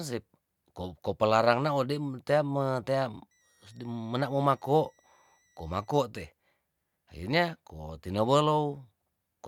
kopalarangna ode' mntea me tea mene' momako komako te akhirnya ko tinawelow